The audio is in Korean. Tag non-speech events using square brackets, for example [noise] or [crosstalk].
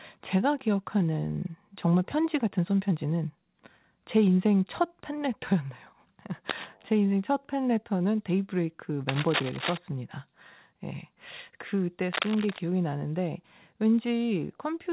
제가 기억하는 정말 편지 같은 손편지는 제 인생 첫 팬레터였나요? [laughs] 제 인생 첫 팬레터는 데이브레이크 멤버들에게 썼습니다. 예. 그때 쓰는 게 기억이 나는데 왠지